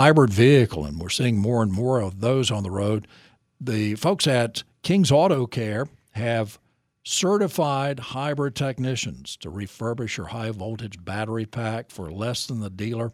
hybrid vehicle, and we're seeing more and more of those on the road the folks at King's Auto Care have certified hybrid technicians to refurbish your high voltage battery pack for less than the dealer